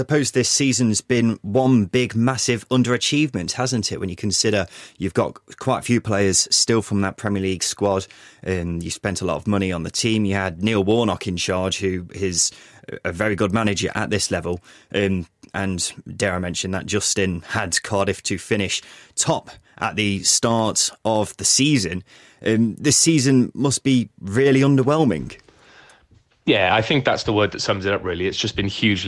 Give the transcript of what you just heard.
suppose this season's been one big, massive underachievement, hasn't it? When you consider you've got quite a few players still from that Premier League squad, and you spent a lot of money on the team. You had Neil Warnock in charge, who is a very good manager at this level. Um, and dare I mention that Justin had Cardiff to finish top at the start of the season. Um, this season must be really underwhelming. Yeah, I think that's the word that sums it up. Really, it's just been hugely